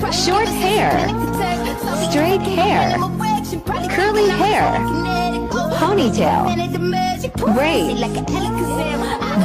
short hair, straight hair, curly hair, ponytail, braids,